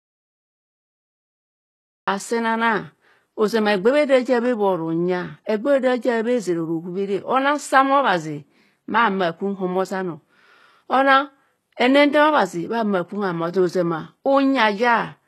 a seana. Ozama egbee bheda je bha. Bhoa ora hunya. Egbee. Bheda ja bhe zera ora. Ohohubhene. Onang sam. Obhazi bha ma aakum ho- ma. Ozano onang henendeme. Obhazi bha hama akum ho- ma. Ozan o, ozama unya anye.